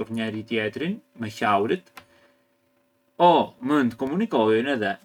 njeri t’jetrin me hjauret o mënd komunikojën edhe